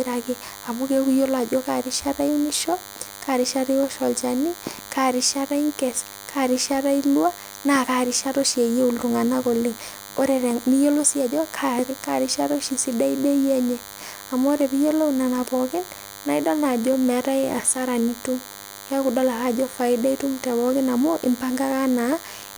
aitobiraki amu keeku iyiolo ajo kaa rishata iunisho, kaa rishata iwosh olchani, kaa rishata iinkes, kaa rishata ilwa naa kaa rishata oshi eyieu iltung'anak oleng. Ore niyiolou sii ajo kaa rishata oshi sidai bei enye amu ore piiyiolou nena pookin naidol naa ajo meetae hasara nitum. Keeku idol ake ajo faida itum te pookin amu impangaka naa